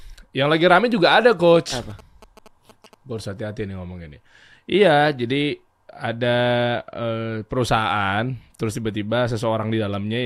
Yang lagi rame juga ada coach. Apa? Gue harus hati-hati nih ngomong ini. Iya, jadi ada uh, perusahaan, terus tiba-tiba seseorang di dalamnya